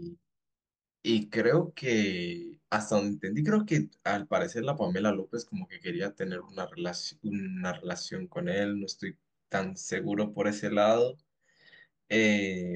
y creo que, hasta donde entendí, creo que al parecer la Pamela López como que quería tener una relación, una relación con él, no estoy tan seguro por ese lado. Eh,